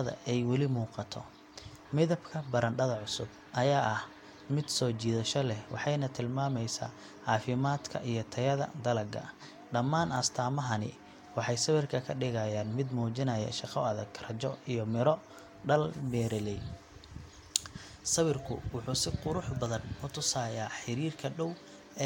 ay weli muuqato. Midabka barandhada cusub ayaa ah mid soo jiidasho leh, waxayna tilmaamaysaa caafimaadka iyo tayada dalagga. Dhammaan astaamahani waxay sawirka ka dhigayaan mid muujinaya shaqo adag, rajo iyo midho-dhal beeraley. Sawirku wuxuu si qurux badan u tusayaa xiriirka dhow